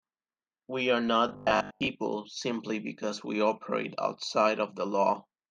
We are not bad people simply because we operate outside of the law.